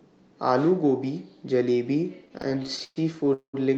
Alu Gobi Jalebi and Seafood